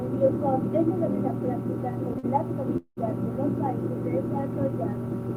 boicot es legal en la práctica en la totalidad de los países desarrollados.